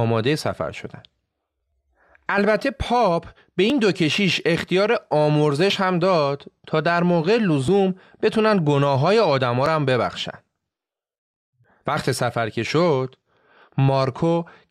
آماده سفر شدن. البته پاپ به این دو کشیش اختیار آمرزش هم داد تا در موقع لزوم بتونن گناه های آدم ها هم ببخشن. وقت سفر که شد مارکو